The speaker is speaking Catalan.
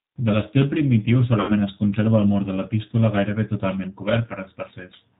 De l'estil primitiu solament es conserva el mur de l'epístola gairebé totalment cobert per esbarzers.